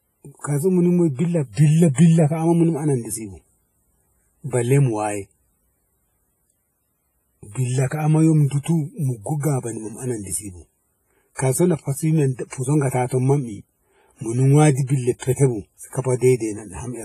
kai so mu nin mo billa billa ka asan muka sibu balle mu waye billa am ditu gaba mu anin dusi bu kaso na fuzo gata to mam i muna billa fate bu de dai ham er